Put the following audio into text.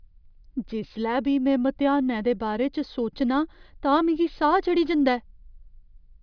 जिसलै बी में मतेहानै दे बारे च सोचनां तां मिगी साह् चढ़ी जंदा ऐ।